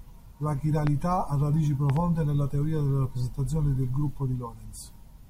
La chiralità ha radici profonde nella teoria delle rappresentazioni del gruppo di Lorentz.